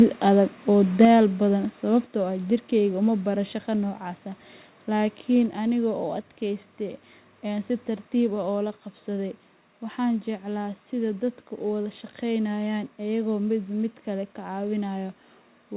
mid adag oo daal badan sababtoo ah jirkeyga uma baran shaqo noocaas ah, laakiin anigoo u adkaystay ayaan si tartiib ah ula qabsaday. Waan jeclaa sida dadku u wada shaqeynayeen iyagoo midba midka kale caawinaya,